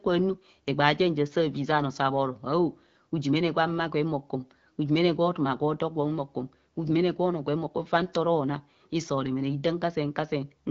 kwa nu egbee jen ja saa vi zaa bhanoo saa bharoo hao ujumene gwa mma gwem oku, ujumene gwa otumagwo gwem okum. ujumene gwo noo gwem okum faa ntoro naa iso remene hidam kasen kasen